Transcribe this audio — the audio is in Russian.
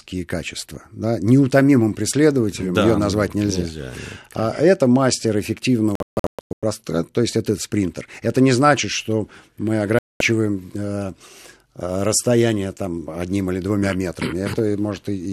качества. Да? Неутомимым преследователем да, ее назвать нельзя. нельзя а это мастер эффективного короткого броска, то есть это спринтер. Это не значит, что мы ограничиваем... Э, Э, расстояние там одним или двумя метрами. Это может и